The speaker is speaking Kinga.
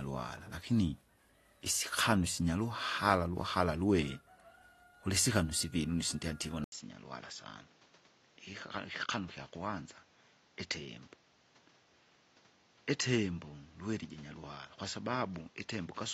sinyarwala lakini isikanu sinyaruhara ruhara rueli, kurisika nusivi msindyandivona sinyaruhara sana. Ikika- ikikanu kyakwanza, itembo, itembo lweri jinyaruhara kwasababu itembo ukasome